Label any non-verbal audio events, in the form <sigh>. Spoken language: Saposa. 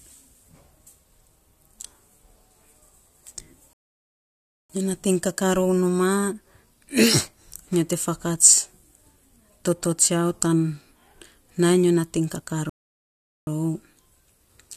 Nyo nating kaka rou numaa <noise> nyo te fakats toto tsiau tan nainy nyo nating kaka rou.